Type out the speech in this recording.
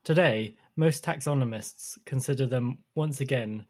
Today, most taxonomists consider them once again